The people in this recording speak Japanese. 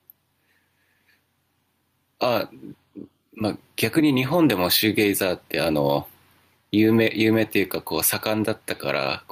あ、まあ、逆に日本でもシューゲイザーってあの、有名、有名っていうかこう盛んだったから、